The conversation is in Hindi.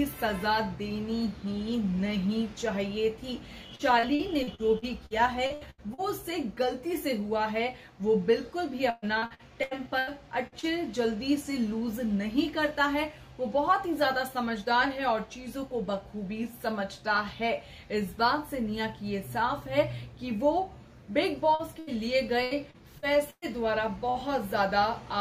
सजा देनी ही नहीं चाहिए थी शालीन ने जो भी किया है वो उससे गलती से हुआ है वो बिल्कुल भी अपना टेम्पर अच्छे जल्दी से लूज नहीं करता है वो बहुत ही ज्यादा समझदार है और चीजों को बखूबी समझता है इस बात से निया की ये साफ है कि वो बिग बॉस के लिए गए फैसले द्वारा बहुत ज्यादा